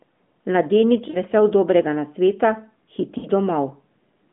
Mladenič, vesel dobrega nasveta, hiti domov.